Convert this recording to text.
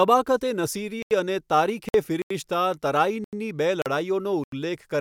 તબાકત એ નસીરી અને તારીખ એ ફિરિશ્તા તરાઈનની બે લડાઈઓનો ઉલ્લેખ